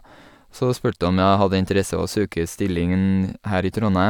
Så spurte om jeg hadde interesse å søke stillingen her i Trondheim.